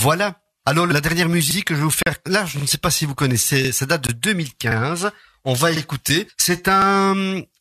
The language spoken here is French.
Voilà. Alors la dernière musique que je vais vous faire, là je ne sais pas si vous connaissez, ça date de 2015. On va écouter. C'est un,